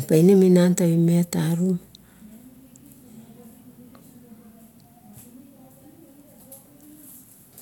painim iunan tavimet tarum